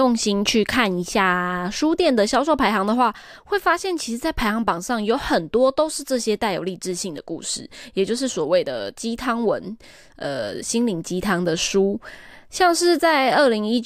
用心去看一下书店的销售排行的话，会发现其实，在排行榜上有很多都是这些带有励志性的故事，也就是所谓的鸡汤文，呃，心灵鸡汤的书，像是在二零一